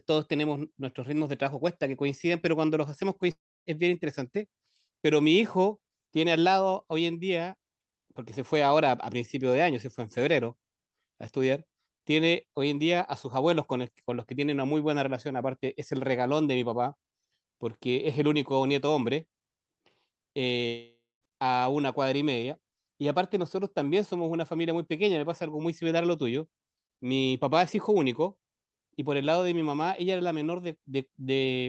todos tenemos nuestros ritmos de trabajo cuesta que coinciden, pero cuando los hacemos coincidir es bien interesante. Pero mi hijo tiene al lado hoy en día, porque se fue ahora a principio de año, se fue en febrero a estudiar, tiene hoy en día a sus abuelos con, el, con los que tiene una muy buena relación, aparte es el regalón de mi papá, porque es el único nieto hombre eh, a una cuadra y media. Y aparte nosotros también somos una familia muy pequeña, me pasa algo muy similar a lo tuyo. Mi papá es hijo único, y por el lado de mi mamá, ella era la menor de, de, de,